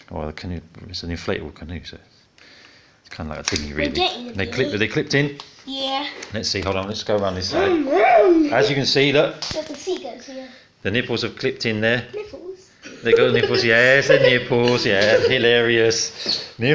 Oh, the canoe, it's an inflatable canoe, so it's kind of like a dinghy, really. They, they clipped, they clipped in? Yeah. Let's see, hold on, let's go around this side. Mm, mm. As you can see, look. the seagulls here. The nipples have clipped in there. Nipples? They got nipples, yes, they're nipples, yeah, hilarious.